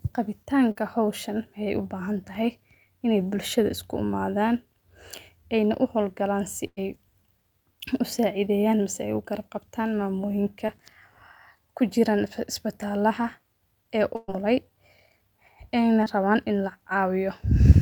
Qaabitanka hawshaan waxey u bahantahay ineey bulshada iskuimaadhan ey na u hawl gaalan si ey usaciideyan mise ey u gaarab qabtaan maamooyinka kujiraan cisbitaalaha ee umulay ee rabaan inii lacaawiyo